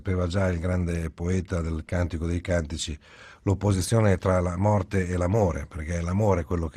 sapeva già il grande poeta del Cantico dei Cantici, l'opposizione è tra la morte e l'amore, perché è l'amore quello